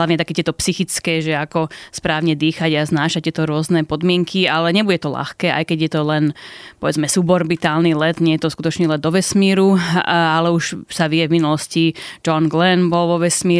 hlavne také tieto psychické, že ako správne dýchať a znášať tieto rôzne podmienky, ale nebude to ľahké, aj keď je to len povedzme suborbitálny let, nie je to skutočný let do vesmíru, ale už sa vie v minulosti John Glenn bol vo vesmíre